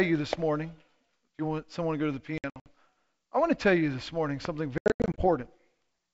you this morning, if you want someone to go to the piano, I want to tell you this morning something very important